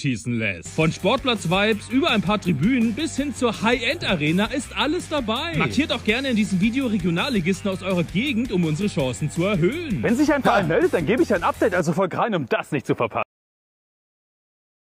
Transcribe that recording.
schießen lässt. Von Sportplatz-Vibes über ein paar Tribünen bis hin zur High-End-Arena ist alles dabei. Markiert auch gerne in diesem Video Regionalligisten aus eurer Gegend, um unsere Chancen zu erhöhen. Wenn sich ein Verein ja. meldet, dann gebe ich ein Update also voll rein, um das nicht zu verpassen.